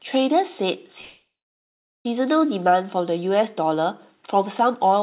traders said seasonal demand for the U S dollar from some oil